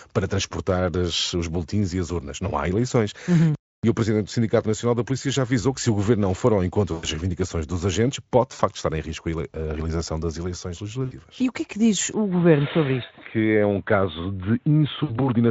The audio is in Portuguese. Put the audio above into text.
para transportar as, os boletins e as urnas. Não há eleições. Uhum. E o presidente do Sindicato Nacional da Polícia já avisou que se o governo não for ao encontro reivindicações dos agentes, pode de facto estar em risco a realização das eleições legislativas. E o que é que diz o governo sobre isto? Que é um caso de insubordinação